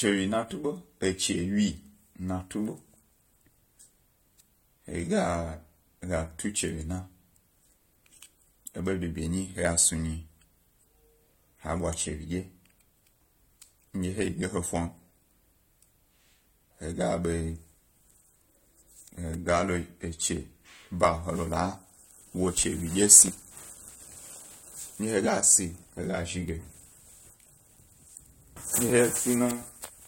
Chiwyi na tu ḃo, echiwyi na tu ḃo he gaga tu chiwyi na eḃe beḃe nyi ndye he snu nyi ha bwa chiwyi dye, ndye he ḃe yi ga efan he ga lo echi ba he la wo echiwyi dye se. ndye ga si he ga zhi gen dye he ye he tuna